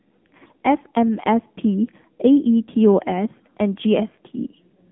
F M S P A E T O S and G S T